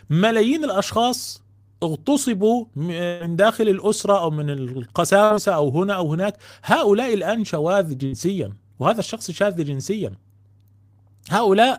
ملايين الاشخاص اغتصبوا من داخل الاسره او من القساوسه او هنا او هناك هؤلاء الان شواذ جنسيا وهذا الشخص شاذ جنسيا هؤلاء